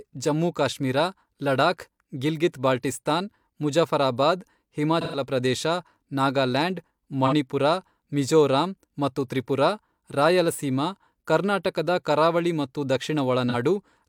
ಜಮ್ಮುಕಾಶ್ಮೀರ, ಲಡಾಖ್, ಗಿಲ್ಗಿತ್ ಬಾಲ್ಟಿಸ್ತಾನ್, ಮುಜಫರಾಬಾದ್, ಹಿಮಾಚಲಪ್ರದೇಶ, ನಾಗಾಲ್ಯಾಂಡ್, ಮಣಿಪುರ, ಮಿಝೋರಾಂ ಮತ್ತು ತ್ರಿಪುರಾ, ರಾಯಲಸೀಮಾ, ಕರ್ನಾಟಕದ ಕರಾವಳಿ ಮತ್ತು ದಕ್ಷಿಣ ಒಳನಾಡು,